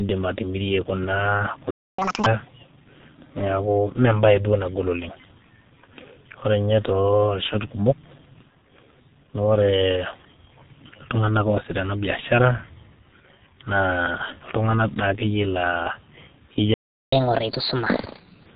nindim atimirie kulo matunda, neaku mmee embae duo naji nagol oleng. ore ninye too rishat kumok naa ore iltunganak oosita ena biashara naa iltunganak daa akeyie , ijo aingor itu isuma